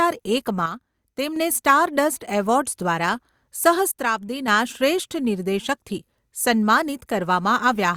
હજાર એકમાં, તેમને સ્ટારડસ્ટ એવોર્ડ્સ દ્વારા 'સહસ્ત્રાબ્દીના શ્રેષ્ઠ નિર્દેશક'થી સન્માનિત કરવામાં આવ્યા